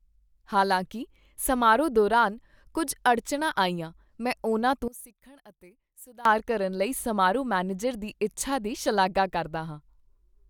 ਹਾਲਾਂਕਿ ਸਮਾਰੋਹ ਦੌਰਾਨ ਕੁੱਝ ਅੜਚਣਾਂ ਆਈਆਂ, ਮੈਂ ਉਨ੍ਹਾਂ ਤੋਂ ਸਿੱਖਣ ਅਤੇ ਸੁਧਾਰ ਕਰਨ ਲਈ ਸਮਾਰੋਹ ਮੈਨੇਜਰ ਦੀ ਇੱਛਾ ਦੀ ਸ਼ਲਾਘਾ ਕਰਦਾ ਹਾਂ।